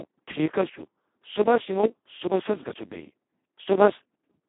ٹھیٖک حض چھُ صُبحَس یِمو صُبحَس حض گژھو بیٚیہِ صُبحَس